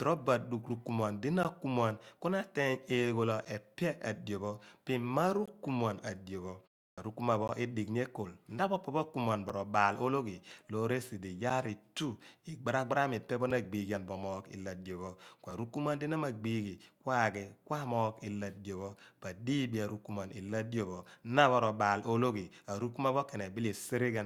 tro a rukumuan di na akumuan ku meteeny eeghola epe adio pho pho ima aru kumuan adio pho edigh ni ekolor na pho opopho akumuan bo robaal ologhi loor esidi iyaar itu igbarabami i pe pho na agbiighan bo omoogh ilo adio pho ku arukunuan di na ma agbiighi kua ghi omoogh ilo adio pho po adiibi arukumuan i lo adio pho na pho ro baal ologhi arukumuan pho emaar esereghian